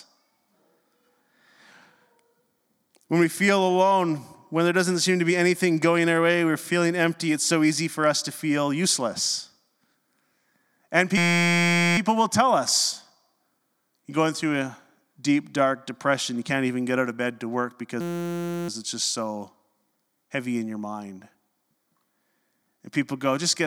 When we feel alone, when there doesn't seem to be anything going our way, we're feeling empty, it's so easy for us to feel useless. And people will tell us, you're going through a deep, dark depression, you can't even get out of bed to work because it's just so heavy in your mind. And people go, just get